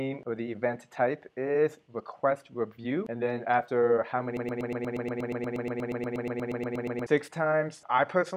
or the event type is request review. And then after how many six times. I personally